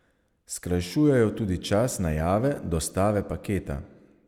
Skrajšujejo tudi čas najave dostave paketa.